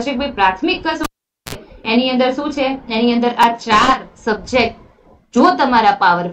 હશે કે ભાઈ પ્રાથમિક કસોટી એની અંદર શું છે એની અંદર આ ચાર સબ્જેક્ટ જો તમારા પાવરફુલ